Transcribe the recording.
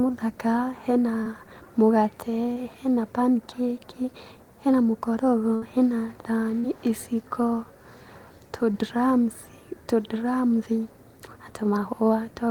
mũthaka, hena mũgate, hena pancake, hena mũkorogo, hena thani, iciko, tũndramthi, tũndramthi na tũmahũa twa